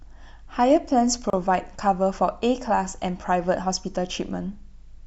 higher plans provide cover for A class and private hospital treatment